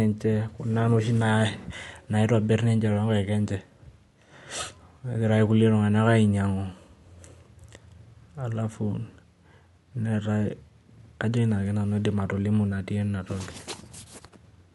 enche. Kuna toshi naitobir ninche tonkaik enche. Negira ake kulie tung'anak ainyang'u, alafu neetae kajo inake nanu aidim atolimu natii enatoki.